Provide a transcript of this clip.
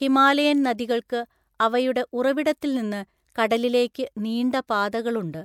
Himalayan നദികൾക്ക് അവയുടെ ഉറവിടത്തിൽ നിന്ന് കടലിലേക്ക് നീണ്ട പാതകളുണ്ട്.